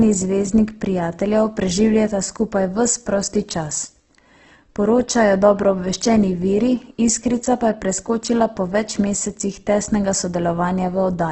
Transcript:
zvezdnik Prijateljev preživljata skupaj ves prosti čas, poročajo dobro obveščeni viri, iskrica pa je preskočila po več mesecih tesnega sodelovanja v oddaji.